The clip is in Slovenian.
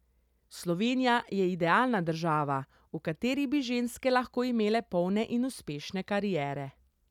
Slovenija je idealna država, v kateri bi ženske lahko imele polne in uspešne kariere.